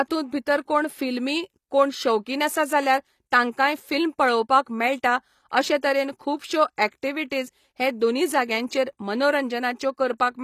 तातूंत भितर कोण फिल्मी कोण शौकीन आसा जाल्यार तांकांय फिल्म पळोवपाक मेळटा अशें तरेन खूबश्यो एकटीविटीज हे दोनी जाग्यांचेर मनोरंजानाच्यो करपाक